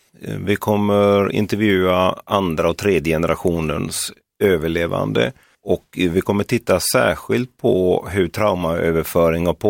Eh, vi kommer intervjua andra och tredje generationens överlevande och vi kommer titta särskilt på hur traumaöverföring har